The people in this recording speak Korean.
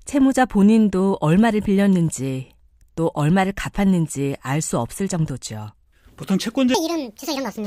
채무자 본인도 얼마를 빌렸는지 또 얼마를 갚았는지 알 수 없을 정도죠. 보통 채권자 이름, 주소 이런 거 없습니다.